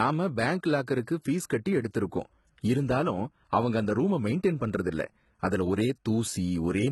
நாம பேங்க் லாக்கருக்கு ஃபீஸ் கட்டி எடுத்திருக்கோம், இருந்தாலும் அவங்க அந்த ரூம மெயிண்டயின் பண்றதில்ல, அதுல ஒரே தூசி, ஒரே